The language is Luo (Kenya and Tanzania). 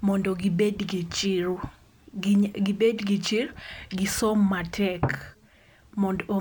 mondo gibed gi chiro, gibed gi chir, gisom matek mondo